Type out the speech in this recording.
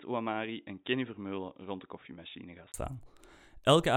Ouamari en Kenny Vermeulen rond de koffiemachine ga staan. Elke